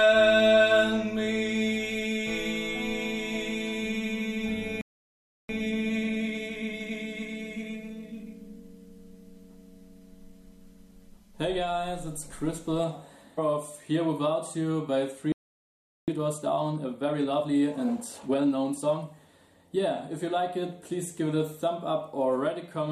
it's Chrispel. of Here Without You by Three Doors Down, a very lovely and well-known song. Yeah, if you like it, please give it a thumb up or write a comment